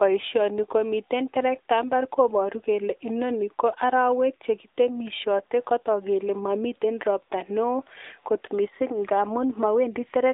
boishoni komiten terekta mbar koboru kole inoni ko arowek chekitemishotei katok kele momiten ropta ne oo kot mising' ngaamun mawendi terekta